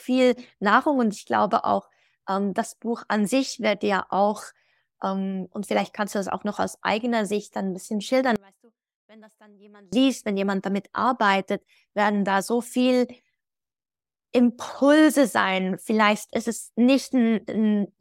viel Nahrung und ich glaube auch, ähm, das Buch an sich wird ja auch, ähm, und vielleicht kannst du das auch noch aus eigener Sicht dann ein bisschen schildern, weißt du, wenn das dann jemand liest, wenn jemand damit arbeitet, werden da so viel Impulse sein. Vielleicht ist es nicht ein, ein